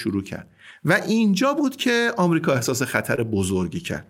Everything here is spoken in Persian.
شروع کرد و اینجا بود که آمریکا احساس خطر بزرگی کرد